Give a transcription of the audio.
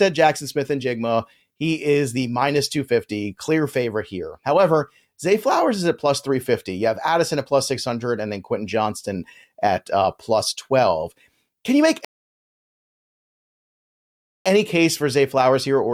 said Jaxson Smith-Njigba. He is the minus 250, clear favorite here. However, Zay Flowers is at plus 350. You have Addison at plus 600 and then Quentin Johnston at uh, plus 12. Can you make any case for Zay Flowers here, or